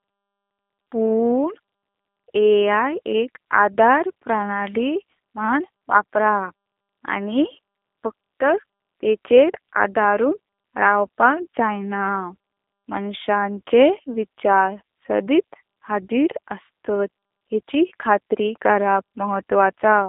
पण एक आदर प्रणाली मून वापराप आनी फक्त तेचेर आधारून रवपाक जाइना। माणसाचे विचार सदिच हाजीर असतात हेचि खात्री करप महत्वाचं।